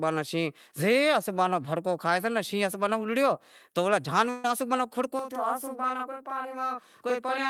شینہں زے ائے کن بھڑکو کھائے شینہں آوے الڑیو ماناں کھڑکو تھیو تو جانور مانڑی ماہ پڑیا کو